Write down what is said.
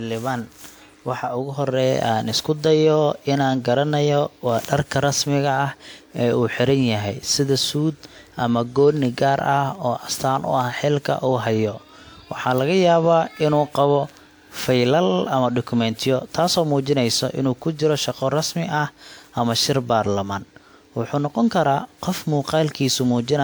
xildhibaan, waxa ugu horreeya ee aan isku dayo inaan garanayo waa dharka rasmiga ah ee uu xiran yahay, sida suud ama goonni gaar ah oo astaan u ah xilka uu hayo. Waxaa laga yaabaa inuu qabo faylal ama dokumentiyo, taasoo muujinaysa inuu ku jiro shaqo rasmi ah ama shir baarlamaan. Wuxuu noqon karaa qof muuqaalkiisu muujinayo